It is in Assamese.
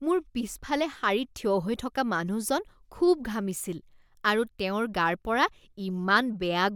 মোৰ পিছফালে শাৰীত থিয় হৈ থকা মানুহজন খুব ঘামিছিল আৰু তেওঁৰ গাৰপৰা ইমান বেয়া